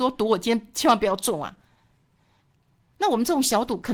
说赌，我今天千万不要中啊。那我们这种小赌可能